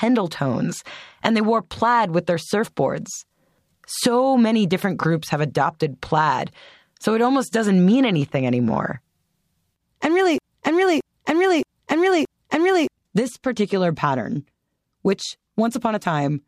Pendletones, and they wore plaid with their surfboards. So many different groups have adopted plaid, so it almost doesn't mean anything anymore. And really, This particular pattern, which once upon a time